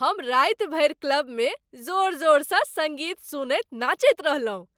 हम राति भरि क्लबमे जोर जोरसँ सङ्गीत सुनैत नाचैत रहलहुँ।